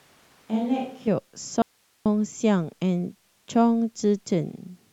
Alec Kuok Song Ong Siang and Chong Tze Chien